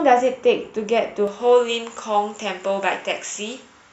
does it take to get to Ho Lim Kong Temple by taxi